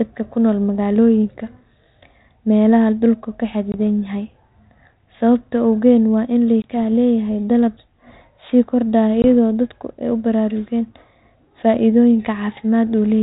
dadka ku nool magaalooyinka iyo meelaha dhulka xaddidan yahay. Sababta ugu weyn waa in likaha ay leeyihiin dalab sii kordhaya, iyadoo dadku ay aad ugu baraarugeen faa’iidooyinka caafimaad ee ay